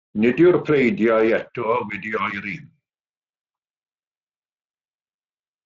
Nid yw'r pleidiau eto wedi oeri.